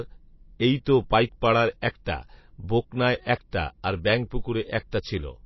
এইতো পাইকপাড়ায় একটা, বোকনায় একটা, আর ব্যাঙপুকুরে একটা ছিল